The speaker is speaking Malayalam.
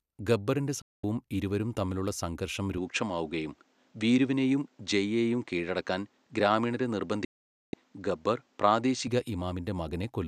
ഗബ്ബറിന്റെ സംഘവും ഇരുവരും തമ്മിലുള്ള സംഘർഷം രൂക്ഷമാവുകയും വീരുവിനെയും ജയ്യെയും കീഴടക്കാൻ ഗ്രാമീണരെ നിർബന്ധിക്കാനായി ഗബ്ബർ പ്രാദേശിക ഇമാമിന്റെ മകനെ